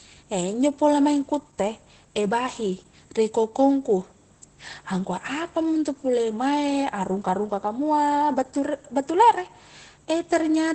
injo pole maing ku utte bahi, ri kokong ku, angkua apamo intu pole mae, arungka-rungka kamua battu lere, ternayata